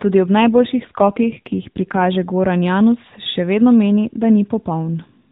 tudi ob najboljših skokih, ki jih prikaže, Goran Janus še vedno meni, da ni popoln.